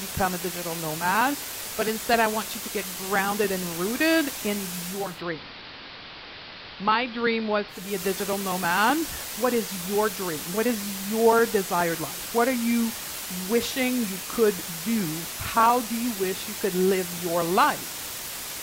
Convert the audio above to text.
become a digital nomad, but instead I want you to get grounded and rooted in your dream. My dream was to be a digital nomad. What is your dream? What is your desired life? What are you wishing you could do, how do you wish you could live your life?